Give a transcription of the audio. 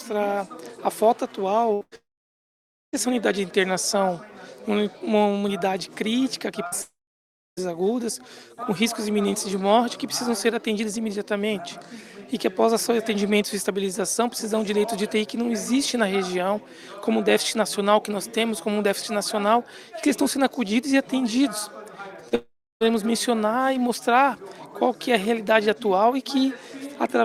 mostrar a foto atual essa unidade de internação uma unidade crítica, que pacientes agudas, com riscos iminentes de morte, que precisam ser atendidos imediatamente e que após ação atendimentos e estabilização precisam de direito de TI que não existe na região, como um déficit nacional que nós temos, como um déficit nacional, e que estão sendo acudidos e atendidos. Então queremos mencionar e mostrar qual que é a realidade atual e que através